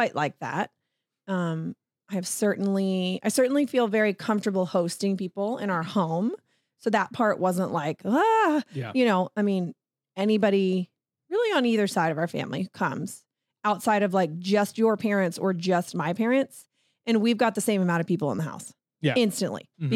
like that. Um, I've certainly, I certainly feel very comfortable hosting people in our home. So that part wasn't like, ah, yeah. you know, I mean, anybody really on either side of our family comes outside of like just your parents or just my parents. And we've got the same amount of people in the house yeah. instantly mm-hmm.